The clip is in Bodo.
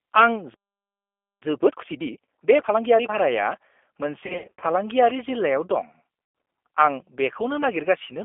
आं जोबोद खुसि दि बे फालांगियारि भाराया मोनसे फालांगियारि जिल्लायाव दं। आं बेखौनो नागिरगासिनो